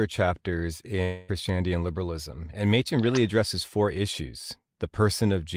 chapters in Christianity and liberalism. And Machen really addresses four issues the person of